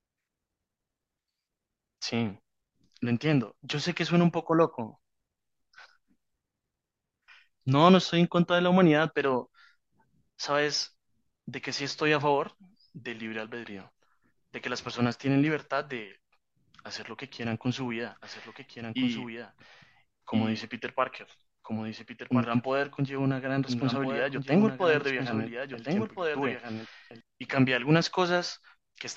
Sí, lo entiendo. Yo sé que suena un poco loco. No, no estoy en contra de la humanidad, pero ¿Sabes de que sí estoy a favor del libre albedrío? De que las personas tienen libertad de hacer lo que quieran con su vida. Y como dice Peter Parker, un gran poder conlleva una gran responsabilidad. Yo tengo el poder de viajar en el, el tiempo y lo tuve. Y cambié algunas cosas que